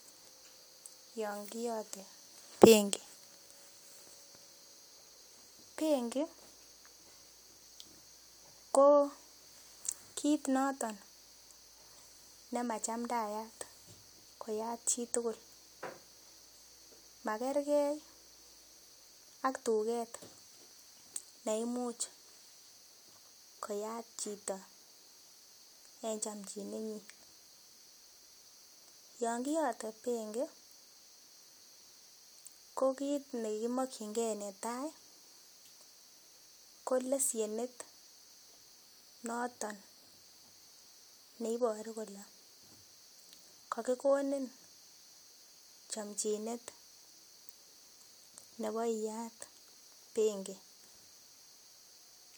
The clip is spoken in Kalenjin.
yon kiyote benki ,benki ko kiit noton nemachamdayat koyat chitugul makerkei ak tuket neimuch koyat chito eng chomchinet nyi yon kiyote benki ko kiit ne kimakchinke netai ko lesienit noton neiboru kole kakikonin chomchinet nebo iyat benki